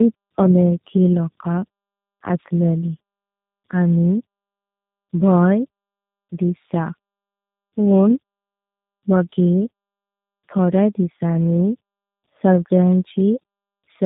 खूप। अनोळखी लोक असले आणि भय दिसा पण मागेर। थोडया दिसानी सगळ्यांचा